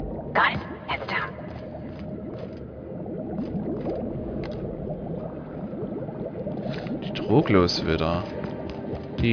Die Droglos wieder.